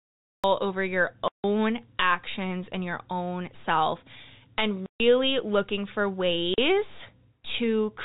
control over your own actions and your own self and really looking for ways to